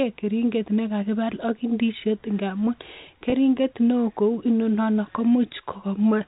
keringet nekakipal ak ndisiot ngaamun keringet ne oo neu ninono komuch